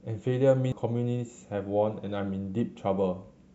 and failure means communists have won and I'm in deep trouble